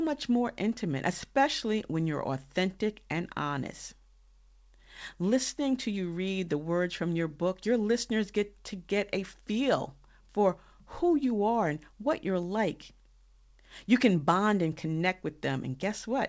much more intimate, especially when you're authentic and honest. Listening to you read the words from your book, your listeners get to get a feel for who you are and what you're like. You can bond and connect with them, and guess what?